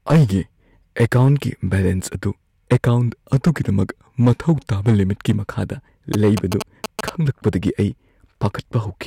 ꯑꯩꯒꯤ ꯑꯦꯀꯥꯎꯟꯠꯀꯤ ꯕꯦꯂꯦꯟꯁ ꯑꯗꯨ ꯑꯦꯀꯥꯎꯟꯠ ꯑꯗꯨꯒꯤꯗꯃꯛ ꯃꯊꯧ ꯇꯥꯕ ꯂꯤꯃꯤꯠꯀꯤ ꯃꯈꯥꯗ ꯂꯩꯕꯗꯨ ꯈꯪꯂꯛꯄꯗꯒꯤ ꯑꯩ ꯄꯥꯈꯠꯄ ꯍꯧꯈꯤ꯫